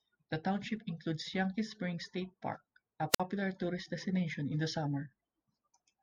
The township includes Yankee Springs State Park, a popular tourist destination in the summer.